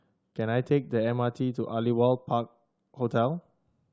can I take the M R T to Aliwal Park Hotel